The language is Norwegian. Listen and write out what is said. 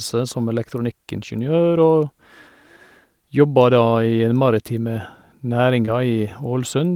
som elektronikkingeniør og jobba da i den maritime næringa i Ålesund